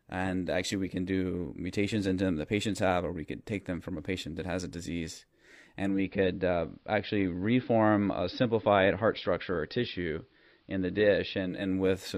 And actually, we can do mutations into them that patients have, or we could take them from a patient that has a disease. And we could uh, actually reform a simplified heart structure or tissue in the dish. And, and with some